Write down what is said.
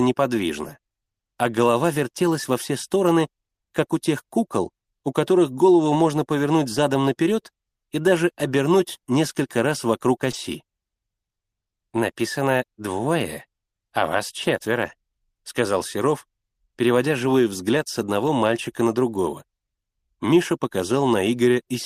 неподвижно, а голова вертелась во все стороны, как у тех кукол, у которых голову можно повернуть задом наперед и даже обернуть несколько раз вокруг оси. «Написано «двое», а вас четверо», — сказал Серов, переводя живой взгляд с одного мальчика на другого. Миша показал на Игоря и